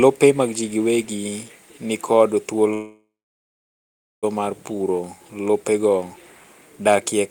lope mag jii giwegi nikod thuolo mar puro lopego, dakie